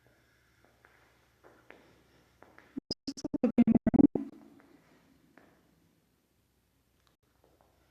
This is the living room.